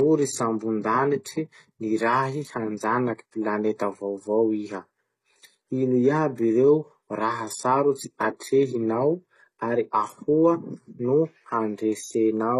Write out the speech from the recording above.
sambon-danitsy nirahy hanjanaky planeta vaovao iha. Ino iaby ireo raha sarotsy atrehinao ary ahoa no handresenao